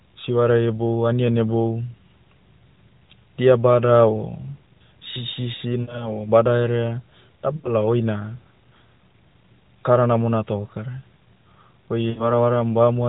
sivarai hebou anian hebou, dia bada o, sisina o badaherea, dabalao oina, kara namona ta okara. Oi varavaram baha